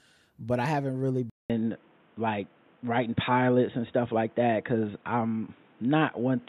but I haven't really been like writing pilots and stuff like that because I'm not